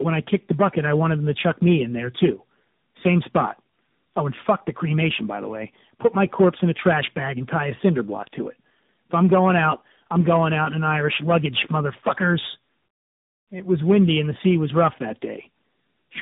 when I kicked the bucket, I wanted them to chuck me in there too. Same spot. Oh, and fuck the cremation, by the way. Put my corpse in a trash bag and tie a cinder block to it. If I'm going out, I'm going out in an Irish luggage, motherfuckers. It was windy and the sea was rough that day.